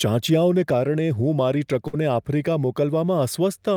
ચાંચિયાઓને કારણે હું મારી ટ્રકોને આફ્રિકા મોકલવામાં અસ્વસ્થતા